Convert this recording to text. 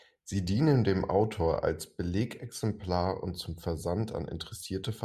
Sie dienen dem Autor als Belegexemplar und zum Versand an interessierte